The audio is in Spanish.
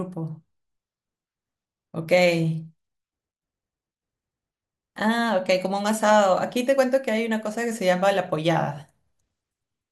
grupo. Ok. Ah, ok, como un asado. Aquí te cuento que hay una cosa que se llama la pollada,